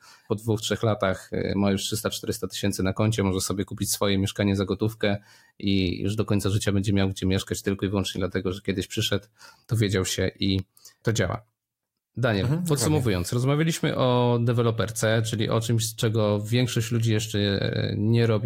po dwóch, trzech latach y, ma już 300-400 tysięcy na koncie, może sobie kupić swoje mieszkanie za gotówkę i już do końca życia będzie miał gdzie mieszkać tylko i wyłącznie dlatego, że kiedyś przyszedł, dowiedział się i to działa. Daniel, mhm, podsumowując, dokładnie. rozmawialiśmy o deweloperce, czyli o czymś, czego większość ludzi jeszcze e, nie robi,